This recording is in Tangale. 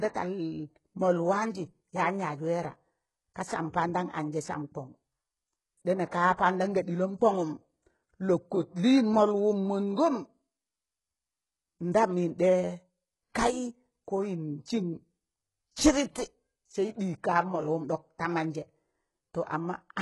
da tal ana mọl waanjị yaan yaz wẹẹra ka sam pandan ka ɗịlọm kọngụm lọk kọt lịịn mọlwụm mọnd gọm, ndam yịn ɗẹ kayị ko yịn sịn sịdịtị sai ɗịịg ka mọlwụm ɗọk ta manjẹ to amma